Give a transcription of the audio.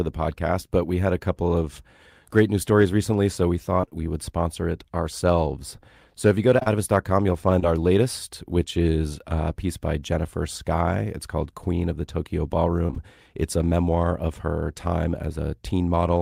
the podcast, but we had a couple of great news stories recently, so we thought we would sponsor it ourselves. So if you go to atavist.com, you'll find our latest, which is a piece by Jennifer Sky. It's called Queen of the Tokyo Ballroom. It's a memoir of her time as a teen model